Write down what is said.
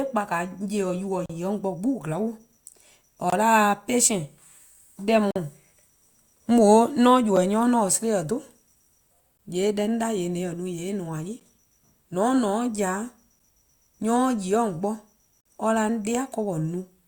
'kpa-a nyor-kpalu :or 'yi-a 'de 'on bo 'gbu :glaon', or 'da patience, deh :daa, 'mor mlor :mor 'on :ybeh nyor-' 'on taa-or 'slen-a 'dhu, :yee' ;mor deh 'on 'da :mor :on taa-eh no 'yee' :korn 'on 'ton. :mor :on :ne 'de yard :mlor nyor 'ye 'o :on bo or 'da 'an 'de-di ka :on 'ye no-'o,